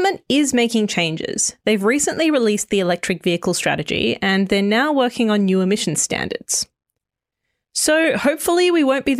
is making changes. They've recently released the electric vehicle strategy and they're now working on new emission standards. So, hopefully, we won't be